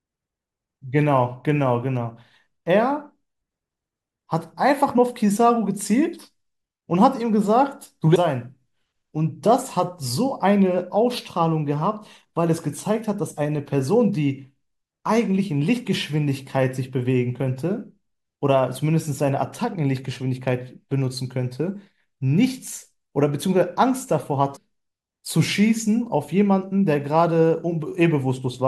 Genau, genau, genau. Er hat einfach nur auf Kizaru gezielt und hat ihm gesagt, du sein. Und das hat so eine Ausstrahlung gehabt, weil es gezeigt hat, dass eine Person, die eigentlich in Lichtgeschwindigkeit sich bewegen könnte, oder zumindest seine Attacken in Lichtgeschwindigkeit benutzen könnte, nichts oder beziehungsweise Angst davor hatte, zu schießen auf jemanden, der gerade unbe- eh bewusstlos